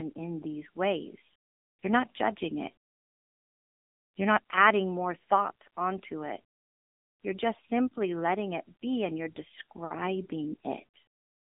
in these ways, you're not judging it. You're not adding more thoughts onto it. You're just simply letting it be and you're describing it.